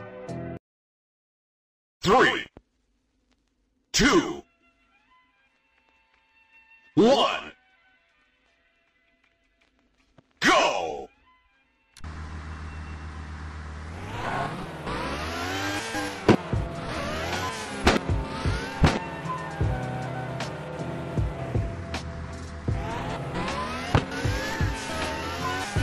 Three. two, one.